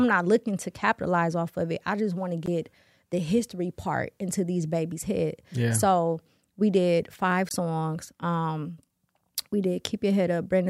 I'm not looking to capitalize off of it. I just want to get the history part into these babies' head. Yeah. So we did five songs. Um, we did Keep Your Head Up, Brenda's